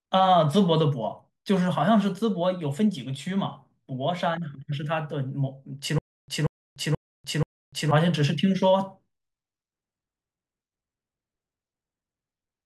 啊，淄博的博，就是好像是淄博有分几个区嘛，博山好像是它的某其中好像只是听说